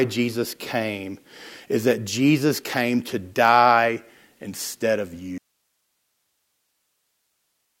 Jesus came is that Jesus came to die instead of you.